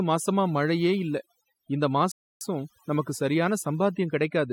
மாசமா மழையே இல்ல. இந்த மாசம் நமக்கு சரியான சம்பாத்தியம் கிடைக்காது.